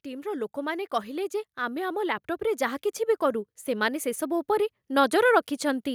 ଟିମ୍‌ର ଲୋକମାନେ କହିଲେ ଯେ ଆମେ ଆମ ଲ୍ୟାପ୍‌ଟପ୍‌ରେ ଯାହା କିଛି ବି କରୁ, ସେମାନେ ସେସବୁ ଉପରେ ନଜର ରଖିଛନ୍ତି ।